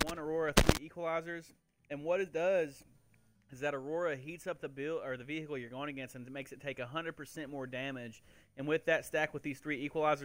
one Aurora, three equalizers, and what it does is that Aurora heats up the build or the vehicle you're going against and it makes it take 100% more damage. And with that stack with these three equalizers